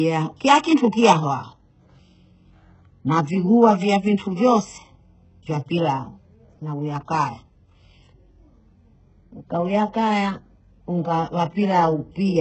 Kia kitu kia hua. Na viguwa vya vintu vyose. Vya pilau. Na uyakaya. Uka uyakaya. Unga wapila upia.